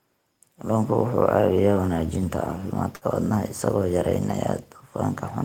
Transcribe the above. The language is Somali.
Kalluunku wuxuu caawiyaa wanaajinta caafimaadka wadnaha isagoo yareynaya dufanka xun